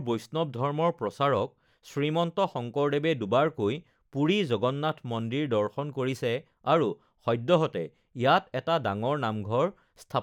বৈষ্ণৱ ধৰ্মৰ প্ৰচাৰক শ্ৰীমন্ত শংকৰদেৱে দুবাৰকৈ পুৰী জগন্নাথ মন্দিৰ দৰ্শন কৰিছে, আৰু সদ্যহতে ইয়াত এটা ডাঙৰ নামঘৰ